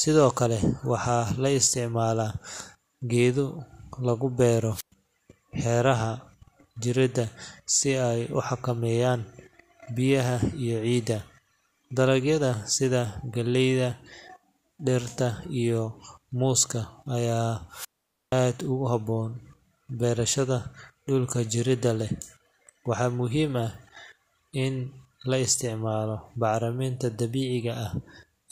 Sidoo kale, waxaa la isticmaalaa geedo lagu beero hareeraha jiirada si ay u xakameeyaan biyaha iyo ciidda. Dalagyada sida galleyda, digirta, iyo muuska ayaa aad ugu habboon beerashada dhulka jiirada leh. Waxaa muhiim ah in la isticmaalo bacriminta dabiiciga ah